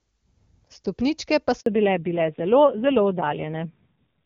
Stopničke pa so bile bile zelo, zelo oddaljene.